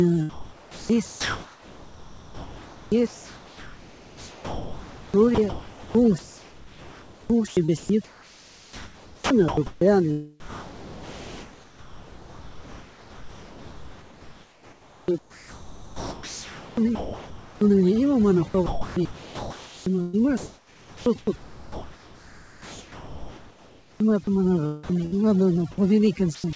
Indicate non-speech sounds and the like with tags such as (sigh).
ña Sisa (noise) mashnami diez, y kutin imashuti Gloria once, once bisnietota charini chaymai ña ruyani dinosh aki ña rukuyanichu. (laughs) Illutik (unintelligible) chishna tukuni kunan ña imapuk mana favor kanika yayito Dios, chayma dimashtik susto kani (hesitation) ima shuk ima imata mana rurakuni imata mana no, no pudinika nishaka